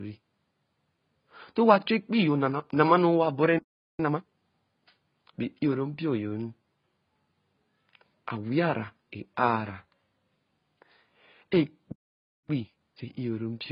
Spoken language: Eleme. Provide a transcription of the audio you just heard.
Ntɔ owa chu ekpii yo nama enu nɛɛ owa bɔru e-nama, bɛ i-o-ro mpio yo ri. Awiara, e-ara, ekpii sẹ i-o-ro mpio